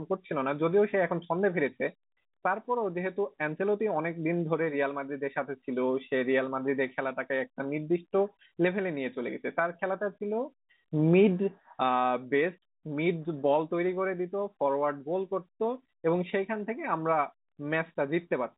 করছিল না যদিও সে এখন ছন্দে ফিরেছে তারপরও যেহেতু অ্যানচেলোতি অনেক দিন ধরে রিয়াল মাদ্রিদের সাথে ছিল সে রিয়াল মাদ্রিদের খেলাটাকে একটা নির্দিষ্ট লেভেলে নিয়ে চলে গেছে তার খেলাটা ছিল মিড মিড বল তৈরি করে দিত ফরওয়ার্ড গোল করত এবং সেইখান থেকে আমরা ম্যাচটা জিততে পারতাম